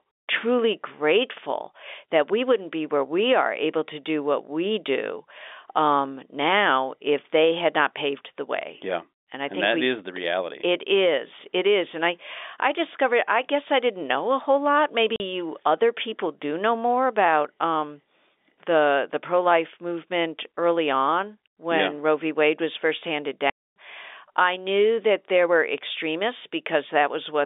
truly grateful that we wouldn't be where we are able to do what we do um, now if they had not paved the way. Yeah. And I and think that we, is the reality. It is. It is. And I, I discovered. I guess I didn't know a whole lot. Maybe you other people do know more about um, the the pro life movement early on when yeah. Roe v. Wade was first handed down. I knew that there were extremists because that was what